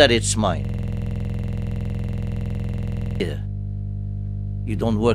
that it's mine. year, you don't work